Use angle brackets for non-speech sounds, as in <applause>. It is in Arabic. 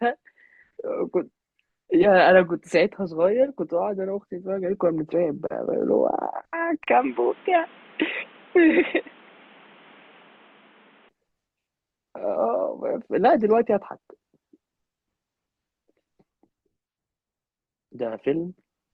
كنت يا انا كنت ساعتها صغير كنت قاعد انا واختي نتفرج عليه كنا بنترعب بقى بقى اللي هو آه، كامب وبتاع <laughs> آه، لا دلوقتي اضحك ده فيلم